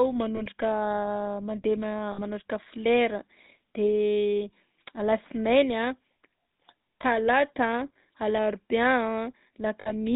manondraka mandeha ma- manondraka folera, de alasinainy a, talata, alarobia a, lakamisy